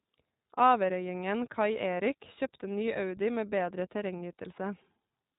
Averøyingen Kai Erik kjøpte ny Audi med bedre terrengytelse.